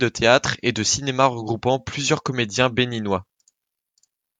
de théâtre et de cinéma regroupant plusieurs comédiens béninois.